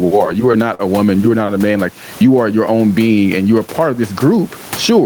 you are. You are not a woman. You are not a man. Like you are your own being, and you are part of this group. Sure,